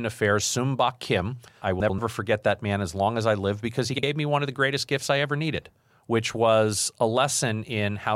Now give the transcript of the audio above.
Affairs, Sumbak Kim. I will never forget that man as long as I live because he gave me one of the greatest gifts I ever needed which was a lesson in how